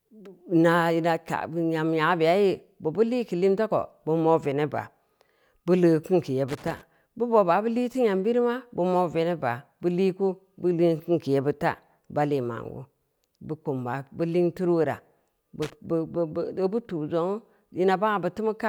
ina ka’ bu nyam nya beyo yee bob bu lii keu hinta ko bu mo’ veneb ba, bu leu kin keu yebbid ta, bu boba bu lii teu nyam biruma, bu mo’veneb baa, bu lii ku bu leu kin geu yebbid ta, ba lee ma’n gu, bu kun ma, bu ling turu weura, bub u butu’ zongnu ina bangna buteu mu